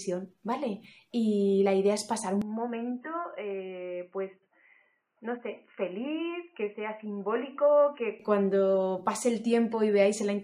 decisión, ¿vale? Y la idea es pasar un momento, pues, no sé, feliz, que sea simbólico, que cuando pase el tiempo y veáis el